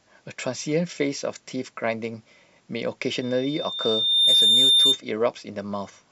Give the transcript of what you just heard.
A transient phase of teeth grinding may occasionally occur as A new tooth erupts in the mouth